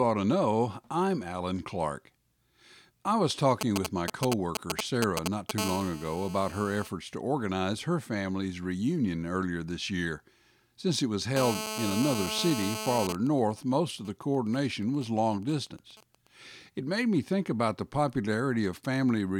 ought to know I'm Alan Clark. I was talking with my coworker Sarah not too long ago about her efforts to organize her family's reunion earlier this year. Since it was held in another city farther north, most of the coordination was long distance. It made me think about the popularity of family